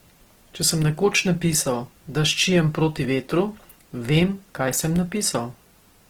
Če sem nekoč napisal, da ščijem proti vetru, vem, kaj sem napisal.